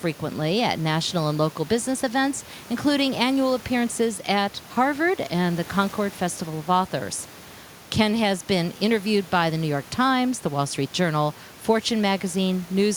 frequently at national and local business events, including annual appearances at Harvard and the Concord Festival of Authors. Ken has been interviewed by the New York Times, the Wall Street Journal, Fortune Magazine,